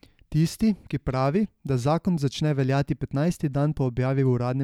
Tisti, ki pravi, da zakon začne veljati petnajsti dan po objavi v uradnem